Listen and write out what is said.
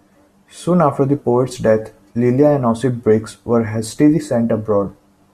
Soon after the poet's death, Lilya and Osip Briks were hastily sent abroad.